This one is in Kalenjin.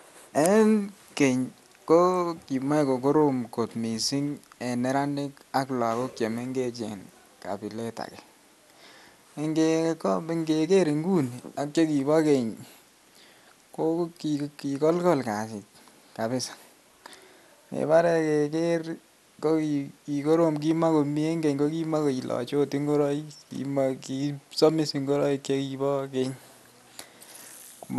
En keny kokimoe kokorom kot missing en neranik ak lagok chemengech kabilet age, ngeker inguni ak chekibo keny koo kikolkol kasit kabisa kibore keker en keny kikorom kimo kiloche oot ngoroik, kisomis ngoroik chekibo keny